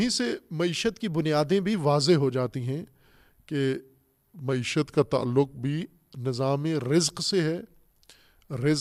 سے معیشت کی بنیادیں بھی واضح ہو جاتی ہیں کہ معیشت کا تعلق بھی نظام رزق سے ہے رزق